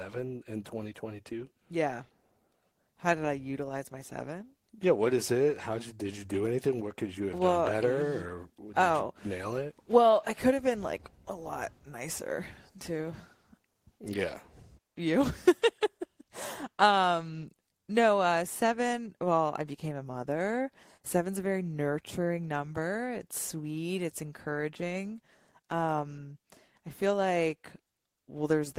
7 in 2022? Yeah. How did I utilize my 7? Yeah, what is it? How did you, did you do anything? What could you have well, done better or did oh, you nail it? Well, I could have been like a lot nicer too. Yeah. You? um, no, uh, seven. Well, I became a mother. Seven's a very nurturing number. It's sweet. It's encouraging. Um, I feel like well, there's